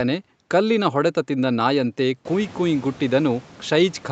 ಕಲ್ಲಿನ ಹೊಡೆತ ತಿಂದ ನಾಯಂತೆ ಕುಯ್ ಕುಯ್ ಗುಟ್ಟಿದನು ಷಯಿಜ್ಖಾನ್ನು